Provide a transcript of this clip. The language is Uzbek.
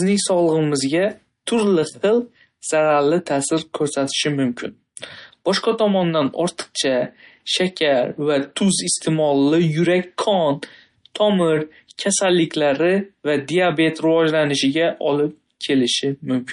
bizning sog'lig'imizga turli xil zararli ta'sir ko'rsatishi mumkin. Boshqa tomondan, ortiqcha shakar va tuz iste'moli yurak-qon tomir kasalliklari va diabet rivojlanishiga olib kelishi mumkin.